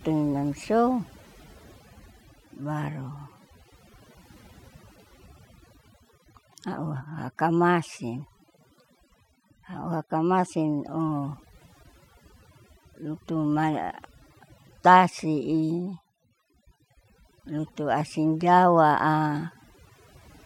nam so baru auhakamasin auhakasino lutu malatasi'i lutu asinjawa'a